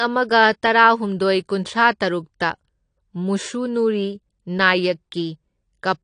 ꯑꯃꯒ ꯇꯔꯥꯍꯨꯝꯗꯣꯢ ꯀꯨꯟꯊ꯭ꯔꯥ ꯇꯔꯨꯛꯇ ꯃꯨꯁꯨꯅꯨꯔꯤ ꯅꯥꯌꯛꯀꯤ